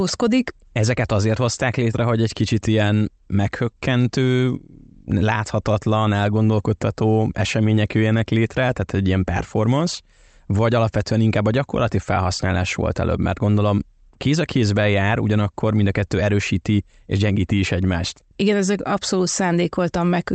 tartózkodik. Ezeket azért hozták létre, hogy egy kicsit ilyen meghökkentő, láthatatlan, elgondolkodtató események jöjjenek létre, tehát egy ilyen performance, vagy alapvetően inkább a gyakorlati felhasználás volt előbb, mert gondolom kéz a kézben jár, ugyanakkor mind a kettő erősíti és gyengíti is egymást. Igen, ezek abszolút szándékoltan